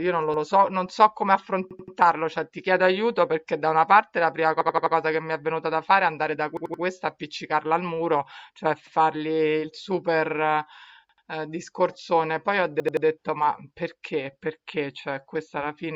io non lo so, non so come affrontarlo, cioè ti chiedo aiuto perché da una parte la prima cosa che mi è venuta da fare è andare da questa, appiccicarla al muro, cioè fargli il super eh, eh, discorsone. Poi ho detto, ma perché? Perché? Cioè, questa alla fine